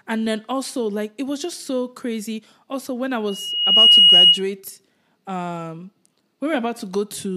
and then also like it was just so crazy also when i was about to graduate um we were about to go to